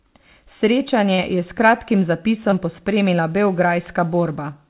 Srečanje je s kratkim zapisom pospremila beograjska Borba.